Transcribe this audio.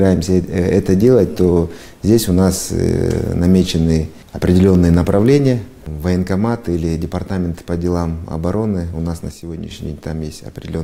собираемся э, это делать, то здесь у нас э, намечены определенные направления. Военкомат или департамент по делам обороны, у нас на сегодняшний день там есть определенные